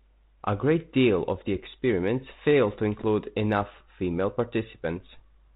A great deal of the experiments fail to include enough female participants.